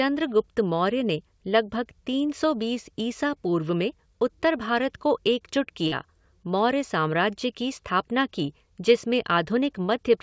चँद्रगुप्त मौर्य ने लगभग तीन सौ बीस ईसा पूर्व में उत्तर भारत को एकजुट किया, मौर्य साम्राज्य की स्थापना की, जिसमे आधुनिक मध्य